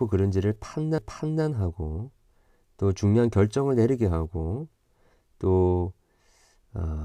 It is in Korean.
그른지를 판단하고 또 중요한 결정을 내리게 하고 또 어,